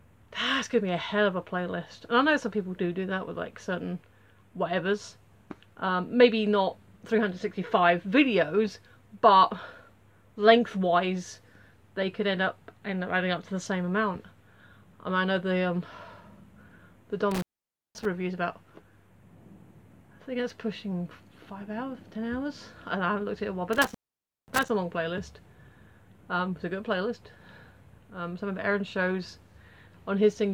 that's gonna be a hell of a playlist. And I know some people do do that with like certain whatevers, um, maybe not 365 videos, but lengthwise they could end up end up adding up to the same amount. Um, I know the um, the Dom's review is about I think it's pushing five hours, ten hours. I, I haven't looked at it a while, but a long playlist. Um, it's a good playlist. Um, some of Aaron's shows on his singular